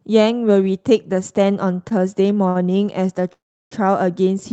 Yang will retake the stand on Thursday morning as the trial against